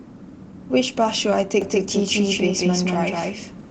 which bus should I take to T three Basement Drive